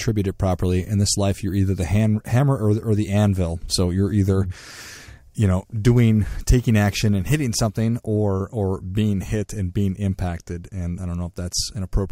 attribute it properly. In this life, you're either the hand, hammer or the, or the anvil. So you're either, you know doing taking action and hitting something or or being hit and being impacted and i don't know if that's an appropriate